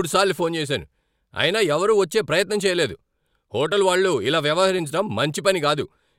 మూడుసార్లు ఫోన్ చేశాను, అయినా ఎవరూ వచ్చే ప్రయత్నం చేయలేదు! హోటల్ వాళ్ళు ఇలా వ్యవహరించడం మంచి పని కాదు.